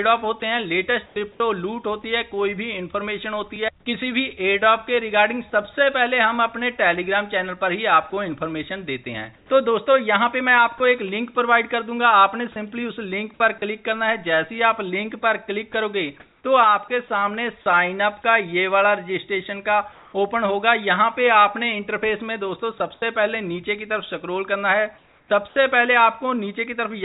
एडॉप होते हैं latest crypto लूट होती है कोई भी इंफॉर्मेशन होती है किसी भी एडॉप के रिगार्डिंग सबसे पहले हम अपने टेलीग्राम चैनल पर ही आपको इन्फॉर्मेशन देते हैं तो दोस्तों यहाँ पे मैं आपको एक लिंक प्रोवाइड कर दूंगा आपने सिंपली उस लिंक पर क्लिक करना है जैसे ही आप लिंक पर क्लिक करोगे तो आपके सामने साइन अप का ये वाला रजिस्ट्रेशन का ओपन होगा यहाँ पे आपने इंटरफेस में दोस्तों सबसे पहले नीचे की तरफ स्क्रॉल करना है सबसे पहले आपको नीचे की तरफ